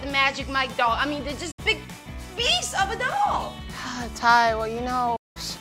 the Magic Mike doll. I mean, they're just big beasts of a doll. Ah, Ty, well, you know,